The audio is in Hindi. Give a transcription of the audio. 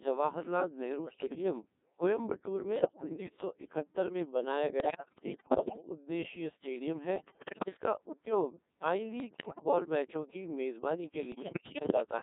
जवाहरलाल नेहरू स्टेडियम, कोयंबटूर में उन्नीस सो इकहत्तर में बनाया गया एक बहुउद्देशीय स्टेडियम है जिसका उपयोग आई लीग फ़ुटबॉल मैचों की मेज़बानी के लिए किया जाता